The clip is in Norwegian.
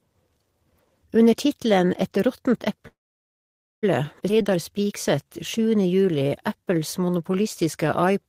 Under tittelen "Et råttent eple" Reidar Spigseth 7. juli Apples monopolistiske